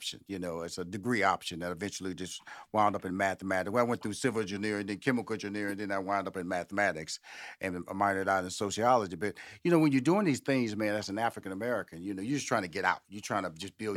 option. You know, as a degree option that eventually just wound up in mathematics. Well, I went through civil engineering, then chemical engineering, then I wound up in mathematics and minored out in sociology. But you know, when you're doing these things, man, as an African American, you know, you're just trying to get out. You're trying to just build